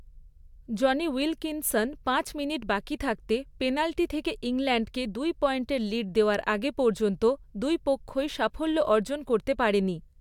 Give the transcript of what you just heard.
Johnny Wilkinson পাঁচ minute বাকি থাকতে পেনাল্টি থেকে ইংল্যান্ডকে দুই পয়েন্টের লিড দেওয়ার আগে পর্যন্ত দুই পক্ষই সাফল্য অর্জন করতে পারেনি।